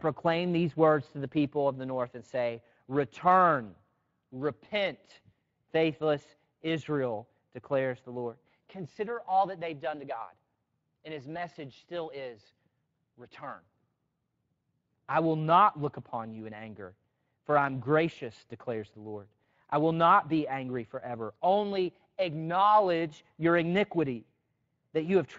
proclaim these words to the people of the north and say, Return, repent, faithless Israel, declares the Lord. Consider all that they've done to God. And his message still is return. I will not look upon you in anger, for I'm gracious, declares the Lord. I will not be angry forever. Only acknowledge your iniquity that you have